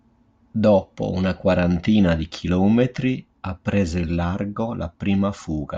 Dopo una quarantina di chilometri ha preso il largo la prima fuga.